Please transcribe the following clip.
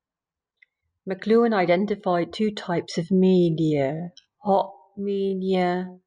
McLuhan identified two types of media: "hot" media